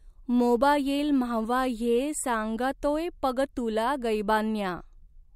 Mobile माव्हा ह्ये सांगऽऽतोय पग तुला गैबान्या.